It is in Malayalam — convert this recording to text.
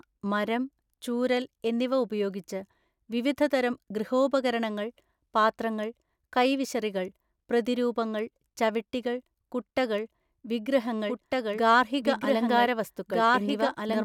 മരം, ചൂരൽ എന്നിവ ഉപയോഗിച്ച് വിവിധതരം ഗൃഹോപകരണങ്ങള്‍, പാത്രങ്ങൾ, കൈവിശറികൾ, പ്രതിരൂപങ്ങൾ, ചവിട്ടികൾ, കുട്ടകൾ, വിഗ്രഹങ്ങൾ, ഗാർഹിക അലങ്കാരവസ്തുക്കൾ എന്നിവ